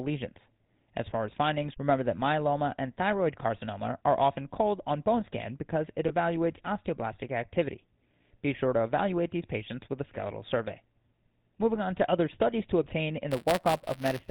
lesions. As far as findings, remember that myeloma and thyroid carcinoma are often called on bone scan because it evaluates osteoblastic activity. Be sure to evaluate these patients with a skeletal survey. Moving on to other studies to obtain in the workup of metastatic